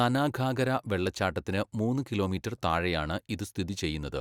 സനാഘാഗര വെള്ളച്ചാട്ടത്തിന് മൂന്ന് കിലോമീറ്റർ താഴെയാണ് ഇത് സ്ഥിതി ചെയ്യുന്നത്.